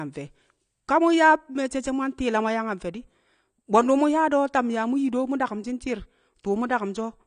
a mfẹ?. Ka mṵ yaa a me̱cce̱ she̱ mu̱ nti̱i̱la mu̱ yang a mfe̱ di̱, bwe̱ndi̱ mṵ nyaa do̱ tam yaa mu̱ nyi do mṵ dakṵmshi̱ nshi̱i̱r, tṵu̱ mṵ dakṵm so̱